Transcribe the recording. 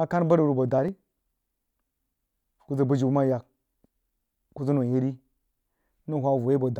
khar bəri wuh rig soh dari kuh əəg bijiu mah yag kuh zəg yah ri mrig wha wuh yoh yai boh